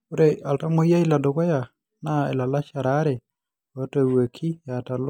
ore oltamoyiai le dukuya naa ilalashera aare ootiwuoki eeta